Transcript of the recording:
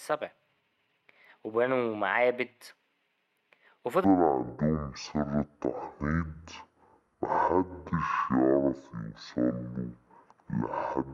السبع وبنوا معابد وفضل عندهم سر التحنيط محدش يعرف يوصله لحد